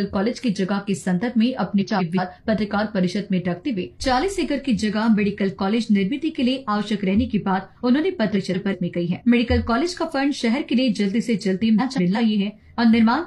college की जगह के संदर्भ में अपने विचार पत्रकार परिषद में रखते हुए 40 एकड़ की जगह मेडिकल कॉलेज निर्मित के लिए आवश्यक रहने की बात उन्होंने पत्र परिषद में कही है मेडिकल कॉलेज का फंड शहर के लिए जल्दी से जल्दी मिलना चाहिए है और निर्माण